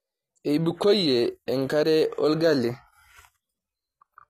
Eibukoyie enkare orgali.